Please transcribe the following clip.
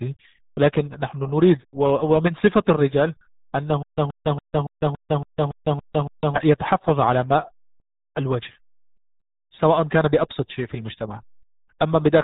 ولكن نحن نريد و- ومن صفة الرجال أنه يتحفظ على ماء الوجه سواء كان بأبسط شيء في المجتمع أما بداخله